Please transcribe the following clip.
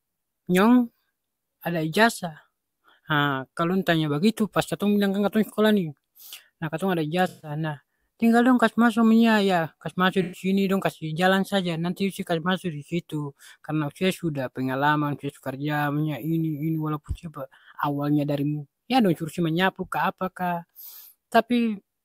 nyong ada ijazah? Ha, kalo dong tanya bagitu pas katong bilang kan katong skolah ni. Nah katong ada ijazah. Nah, tinggal dong kas maso, munya yah kas maso sini, dong kasi jalang saja. Nanti se kas masu di situ, karna ose sudah pengalaman, se su karja, munya ini ini walaupun se pe, awalnya dari ya dong suruh se manyapu ka apa ka, tapi